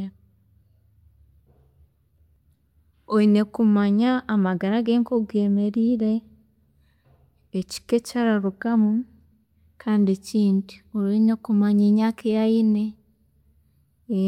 oyine kumanya amagara geeye nkoku geemeriire, ekika eki ararugamu kandi ekindi oyine kumanya emyaaka eyi ayine